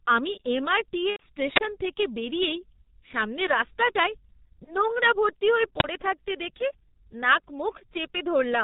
আমি M. R. টি. Station থেকে বেরিয়েই সামনে রাস্তাটায় নোংরা ভর্তি হয়ে পড়ে থাকতে দেখে নাকমুখ চেপে ধরলাম।